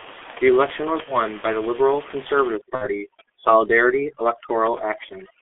The election was won by the liberal conservative party Solidarity Electoral Action.